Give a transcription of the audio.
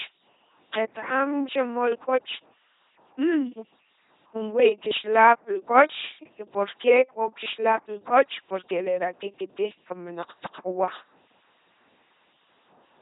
qet- am cher mod li k'ooch jun wii' kixalaab' li k'ooch porque k'o kixalaab' li k'ooch porque e lera' kiktij kamnaq taq awaj.